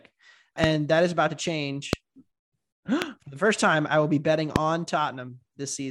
And that is about to change. For the first time, I will be betting on Tottenham this